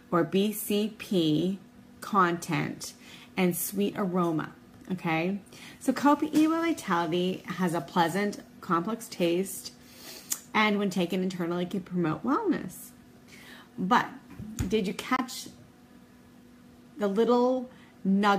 or BCP content and sweet aroma. Okay, so Copaiba Vitality has a pleasant, complex taste, and when taken internally, can promote wellness. But did you catch the little nugget